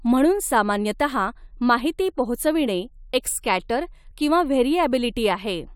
म्हणून सामान्यतहा माहिती पोहचविणे एक स्कॅटर किंवा व्हेरीऍबिलिटी आहे.